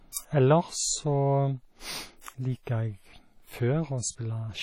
Ellers så likte jeg før å spille